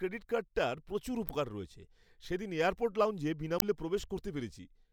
Credit কার্ডটার প্রচুর উপকার রয়েছে। সেদিন এয়ারপোর্ট লাউঞ্জে বিনামূল্যে প্রবেশ করতে পেরেছি।